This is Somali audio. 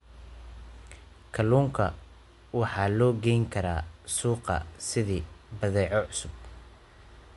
Kalluunka waxa loo geyn karaa suuqa sidii badeeco cusub.